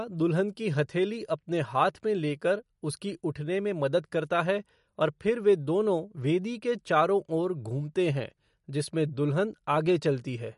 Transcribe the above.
दुल्हन की हथेली अपने हाथ में लेकर उसकी उठने में मदद करता है और फिर वे दोनों वेदी के चारों ओर घूमते हैं, जिसमें दुल्हन आगे चलती है।